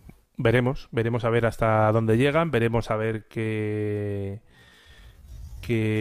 veremos, veremos a ver hasta dónde llegan, veremos a ver qué, qué